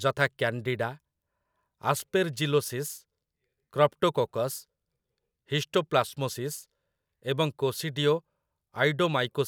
ଯଥା, candida, aspergillosis, cryptococcus, histoplasmosis ଏବଂ କୋସିଡ଼ିଓ ଆଇଡ଼ୋମାଇକୋସିସ୍‌।